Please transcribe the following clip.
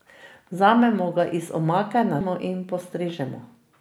Vzamemo ga iz omake, narežemo in postrežemo.